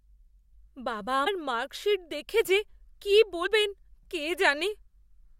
বাবা আমার মার্কশীট দেখে যে কি বলবেন কে জানে।